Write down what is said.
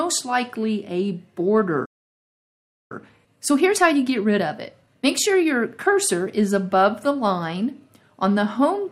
most likely a border. So here's how you get rid of it. Make sure your cursor is above the line. On the Home